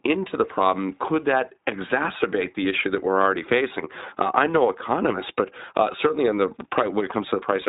into the problem, could that exacerbate the issue that we're already facing? Uh, I'm no economist, but uh, certainly on the when it comes to the price